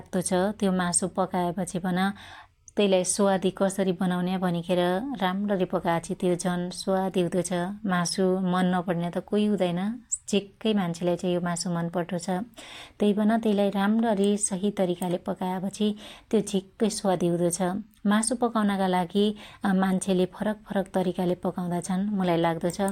पाक्तो छ । त्यो मासु पकायापछि पन त्यइलाई स्वादी कसरी बनाउन्या भनिखेर राम्ण्णी पकाछी त्यो झन स्वादी हुदो छ । मासु मन नपण्न्या त काई हुदाइन झिक्कै मान्छेलाई चाइ यो मासु मन पड्डो छ । तयइ पन त्यइलाई राम्ण्णी सहि तरीकाले पकायापछी त्यो झिक्कै स्वादी हुदो छ । मासु पकाउनाका लागि अमान्छेले फरक फरक तरीकाले पकाउदा छन् मुलाई लाग्दो छ